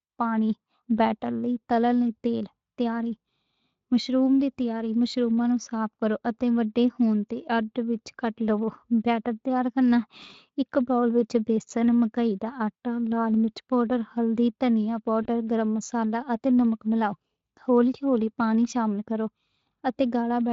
پانی، بیٹر لئی، تَلن لئی تیل۔ مشروم دی تیاری: مشروم نوں صاف کرو۔ آٹے وڈّے ہون دیاں تے اتّ وچ کٹ لو۔ بیٹر تیار کرنا: اک بول وچ بیسن، مکئی دا آٹا، لال مرچ پاؤڈر، ہلدی، دھنیا پاؤڈر، گرم مسالا تے نمک مِلاو۔ ہولی ہولی پانی شامل کرو اتے گاڑھا